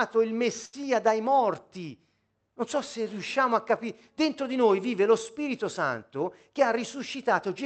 il Messia dai morti non so se riusciamo a capire. Dentro di noi vive lo Spirito Santo che ha risuscitato